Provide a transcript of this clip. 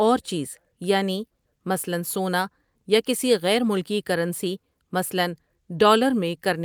اور چیز، یعنی مثلأٔ سونا یا کسی غیر ملکی کرنسی مثلأٔ ڈالر میں کرنے